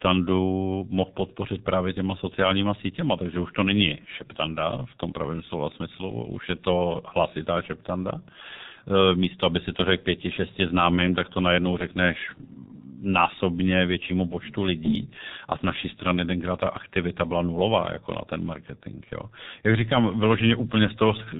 šeptandu, mohl podpořit právě těma sociálníma sítěma, takže už to není šeptanda v tom pravém slova smyslu, už je to hlasitá šeptanda ráda. E, místo, aby si to řekl pěti, šesti známým, tak to najednou řekneš násobně většímu počtu lidí a z naší strany tenkrát ta aktivita byla nulová jako na ten marketing. Jo. Jak říkám, vyloženě úplně z toho